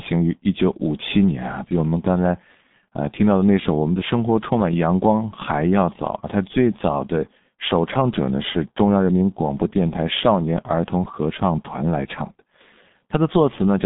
行于一九五七年啊，比我们刚才，呃听到的那首《我们的生活充满阳光》还要早。而它最早的首唱者呢，是中央人民广播电台少年儿童合唱团来唱的。他的作词呢，叫